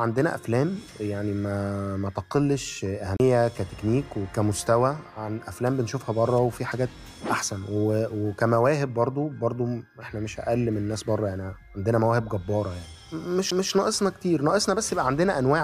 عندنا افلام يعني ما ما تقلش اهميه كتكنيك وكمستوى عن افلام بنشوفها بره وفي حاجات احسن وكمواهب برضه برضه احنا مش اقل من الناس بره يعني عندنا مواهب جباره يعني مش ناقصنا كتير ناقصنا بس يبقى عندنا انواع